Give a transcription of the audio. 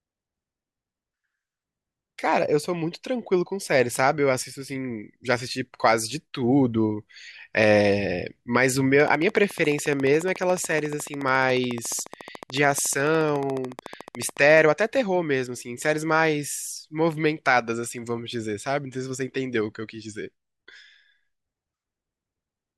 Cara, eu sou muito tranquilo com séries, sabe? Eu assisto assim, já assisti quase de tudo. É, mas o meu, a minha preferência mesmo é aquelas séries assim mais de ação, mistério, até terror mesmo, assim, séries mais movimentadas, assim, vamos dizer, sabe? Não sei se você entendeu o que eu quis dizer.